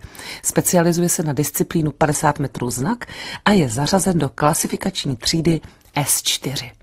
Specializuje se na disciplínu 50 metrů znak a je zařazen do klasifikační třídy S4.